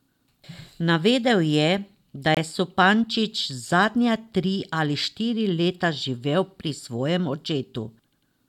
Navedel je, da je Supančič zadnja tri ali štiri leta živel pri svojem očetu.